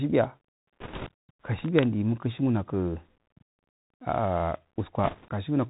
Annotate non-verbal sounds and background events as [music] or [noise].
kushibiyakashi gandi mukushinaka [hesitation] uskwa kashigu na